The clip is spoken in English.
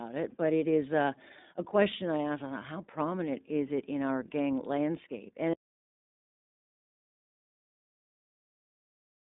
it. But it is uh, a question I ask how prominent is it in our gang landscape? And Mara